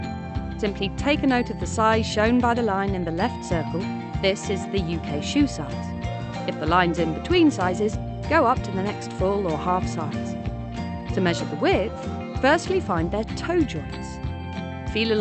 Simply take a note of the size shown by the line in the left circle. This is the UK shoe size. If the line's in between sizes, go up to the next full or half size. To measure the width, firstly find their toe joints. Feel